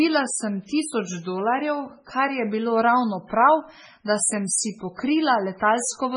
Dobila sem tisoč dolarjev, kar je bilo ravno prav, da sem si pokrila letalsko